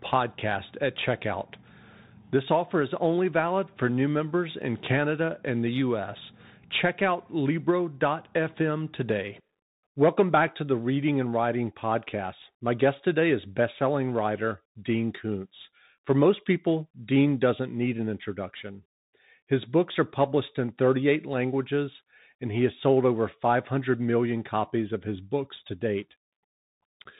RWPODCAST at checkout. This offer is only valid for new members in Canada and the U.S check out Libro.fm today. Welcome back to the Reading and Writing Podcast. My guest today is bestselling writer Dean Koontz. For most people, Dean doesn't need an introduction. His books are published in 38 languages, and he has sold over 500 million copies of his books to date.